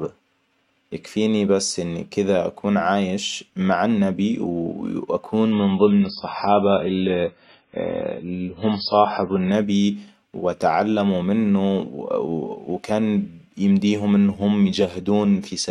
يكفيني بس إني كذا أكون عايش مع النبي وأكون من ضمن الصحابة اللي هم صاحبوا النبي وتعلموا منه وكان يمديهم إنهم يجاهدون في